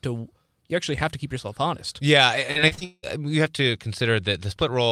to you actually have to keep yourself honest yeah and i think you have to consider that the split roll